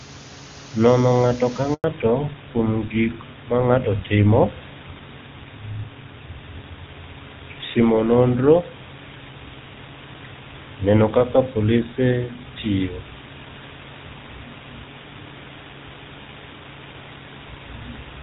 Nono ng'ato ka ng'ato kuom gik ma ng'ato timo. Timo nondro, neno kaka polise tiyo.